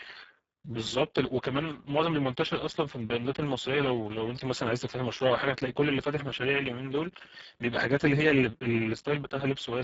بالظبط ال- وكمان معظم المنتشر اصلا في البراندات المصريه لو لو انت مثلا عايز تفتحي مشروع او حاجه هتلاقي كل اللي فاتح مشاريع اليومين دول بيبقى حاجات اللي هي اللي... الستايل بتاعها لبس